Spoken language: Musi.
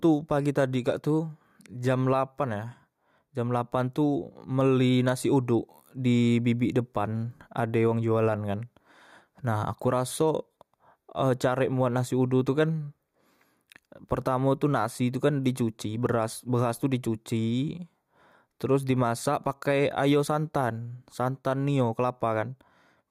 tu pagi tadi kak tu jam lapan yea jam lapan tu beli nasi odok di bibik depan ade wong jualan kan nah aku raso e carek buat nasi odok tu kan pertamo tu nasitukan di cuci beras beras tu di cuci teros dimasak pake ayo santan santan nio kelapa kan